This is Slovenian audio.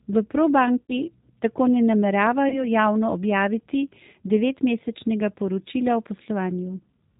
V Probanki tako ne nameravajo javno objaviti devetmesečnega poročila o poslovanju.